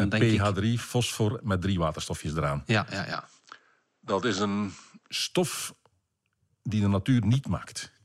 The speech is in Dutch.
en PH3, fosfor met drie waterstofjes eraan. Ja, ja, ja. Dat is een stof die de natuur niet maakt.